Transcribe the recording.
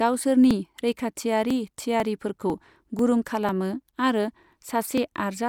गावसोरनि रैखाथियारि थियारिफोरखौ गुरुं खालामो आरो सासे आरजाथाव